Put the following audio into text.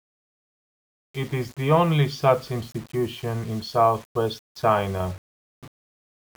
It is the only such institution in southwest China.